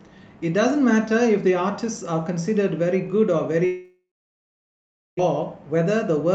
it doesn't matter if the artists are considered very good or very or whether the work